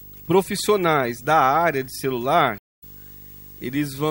profissionais da área de celular, eles